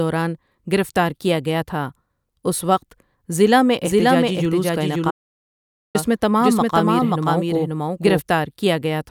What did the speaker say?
دوران گرفتار کیا گیا تھا اس وقت ضلع میں احتجاجی جلوس کا انعقاد جس میں تمام مقامی رہنماؤں کو گرفتار کیا گیا